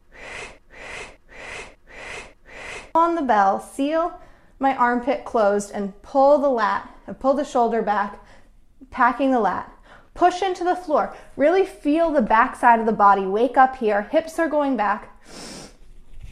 on the bell, seal, my armpit closed and pull the lat, pull the shoulder back, packing the lat. Push into the floor. Really feel the back side of the body wake up here. Hips are going back.